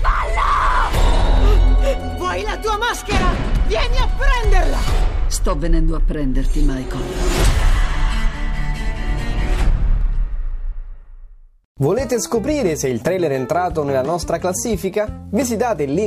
Sto venendo a prenderti, Michael. Volete scoprire se il trailer è entrato nella nostra classifica? Visitate il